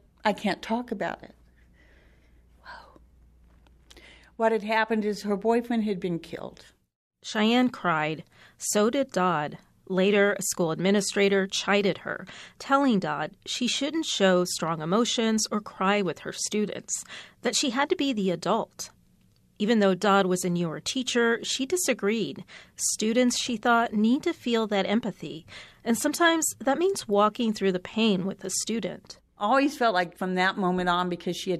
I can't talk about it. Whoa. What had happened is her boyfriend had been killed. Cheyenne cried. So did Dodd. Later, a school administrator chided her, telling Dodd she shouldn't show strong emotions or cry with her students, that she had to be the adult even though Dodd was a newer teacher, she disagreed. Students, she thought, need to feel that empathy. And sometimes that means walking through the pain with a student. Always felt like from that moment on, because she had